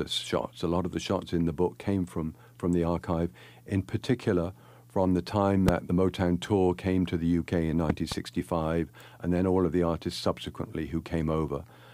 shots. A lot of the shots in the book came from, from the archive, in particular from the time that the Motown tour came to the UK in 1965, and then all of the artists subsequently who came over.